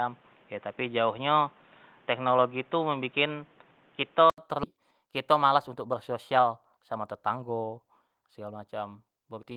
tapi yo jauh nyo, teknologi tu membikin kito terlalu kito malas untuk bersosial samo tetanggo segalo macam, sepertinyo